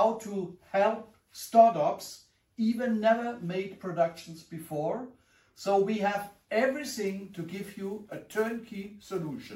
to help startups even never made productions before. So we have everything to give you a turnkey solution.